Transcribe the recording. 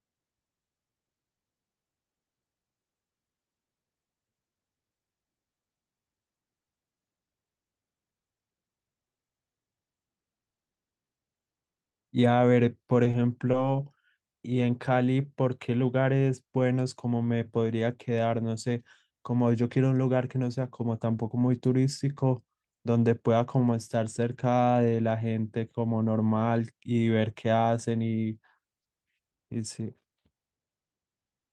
Y a ver, por ejemplo... Y en Cali, ¿por qué lugares buenos como me podría quedar? No sé, como yo quiero un lugar que no sea como tampoco muy turístico, donde pueda como estar cerca de la gente como normal y ver qué hacen y, y sí,